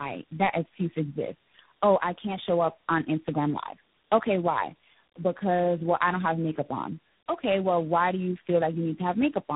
that excuse exists oh, I can't show up on Instagram Live. Okay, why? Because, well, I don't have makeup on. Okay, well, why do you feel like you need to have makeup